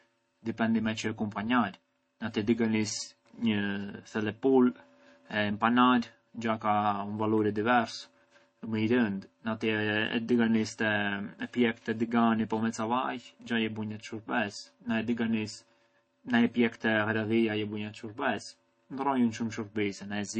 dipendi me çë e kumpanjar, na ti diganis një thele pulë e e mpanar xha ka un valuri diversu, ë më i rënd, na ti e diganis te- e pjek te digani po me ca vajë xha je bunë njatër shurbes, na e diganis- na e pjek te ghradija je bunë njatër shurbes, ndërrojën shumë shurbise, na e